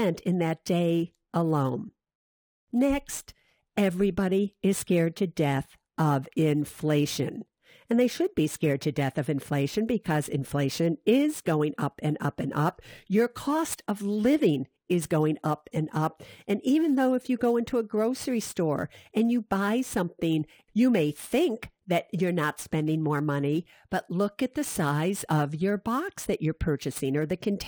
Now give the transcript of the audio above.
in that day alone. Next, everybody is scared to death of inflation. And they should be scared to death of inflation because inflation is going up and up and up. Your cost of living is going up and up. And even though if you go into a grocery store and you buy something, you may think that you're not spending more money, but look at the size of your box that you're purchasing or the